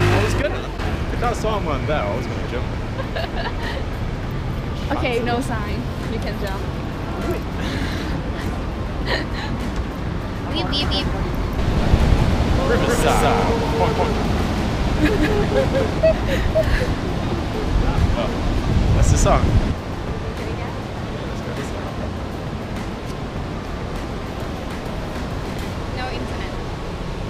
I was gonna. If that song weren't there, I was gonna jump. okay, no sign. You can jump. beep beep. Riverside, motherfucker. that's the song.